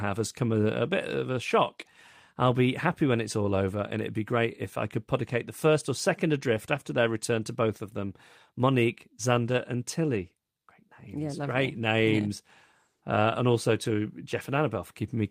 have has come a, a bit of a shock. I'll be happy when it's all over, and it'd be great if I could podicate the first or second adrift after their return to both of them Monique, Xander, and Tilly. Great names. Yeah, great names. Yeah uh, and also to Geoff and Annabel for keeping me